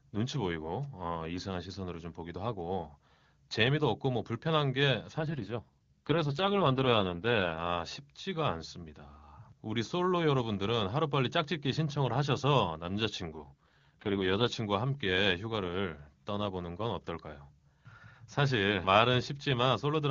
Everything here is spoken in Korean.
눈치 보이고 어, 이상한 시선으로 좀 보기도 하고 재미도 없고 뭐 불편한 게 사실이죠. 그래서 짝을 만들어야 하는데 아, 쉽지가 않습니다. 우리 솔로 여러분들은 하루빨리 짝짓기 신청을 하셔서 남자친구 그리고 여자친구와 함께 휴가를 떠나보는 건 어떨까요? 사실 네. 말은 쉽지만